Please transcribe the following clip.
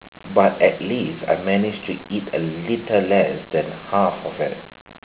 but at least I managed to eat A little less than half of IT